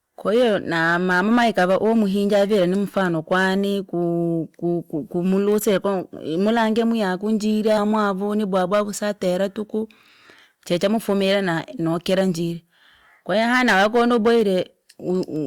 Kwahiyo na mumahega umuhinja avire nimfano kwani ku- ku- kumuluse ku- imlange mwiyeku ku njira, mwamwavu ni bwabwa wusatera tuku, checha mfumire na- nokira njili. Kwe ihana wakonoboile